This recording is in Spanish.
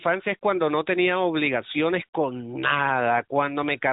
infancia es cuando no tenía obligaciones con nada, cuando me